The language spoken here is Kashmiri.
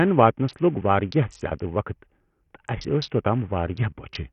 واتنس لوٚگ واریاہ زیادٕ وقت تہٕ اسہ ٲس توتام واریاہ بوچِھہ۔